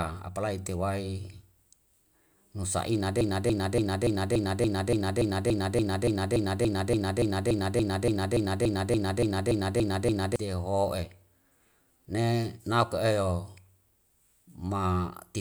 apa lai ite wai nusa ina de hoho'e. Ne an aku eo ma